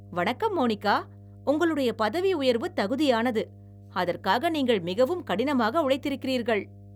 வணக்கம், மோனிகா, உங்களுடைய பதவி உயர்வு தகுதியானது, அதற்காக நீங்கள் மிகவும் கடினமாக உழைத்திருக்கிறீர்கள்.